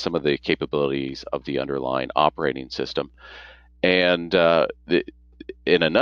some of the capabilities of the underlying operating system. And uh, the, in a